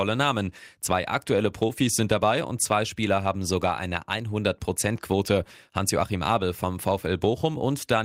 Namen. Zwei aktuelle Profis sind dabei und zwei Spieler haben sogar eine 100%-Quote. Hans-Joachim Abel vom VfL Bochum und